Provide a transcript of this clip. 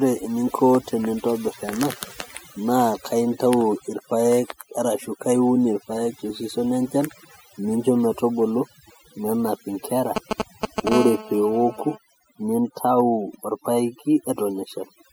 Ore eninko tenintobirr enaa naa kaintawu irpaek arashu kaiun ilpaek te season enchan nincho metubulu nenap inkerra ore peoku nitau orpaeki eton eshal,